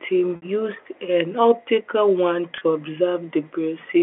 team used an optical wand to observe the proceedings